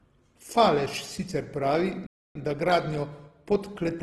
Falež sicer pravi, da gradnjo podkletenih